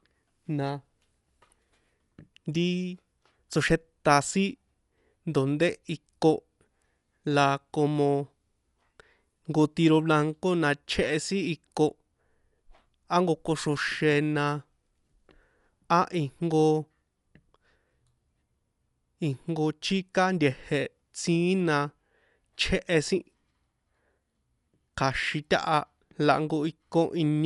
na ri tsoxéta sin dende iko la la como jnko tiro blanco la chjéhe sin iko á jnko koxroxe na á ijnko ijnko ijnko chika nte̱je̱ siín na chjéhe sin kja̱xin táha la jnko iko inie